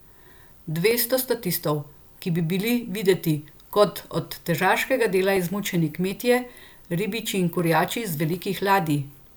Dvesto statistov, ki bi bili videti kot od težaškega dela izmučeni kmetje, ribiči in kurjači z velikih ladij?